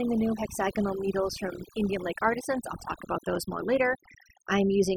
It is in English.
the new hexagonal needles from Indian Lake Artisans. I'll talk about those more later. I'm using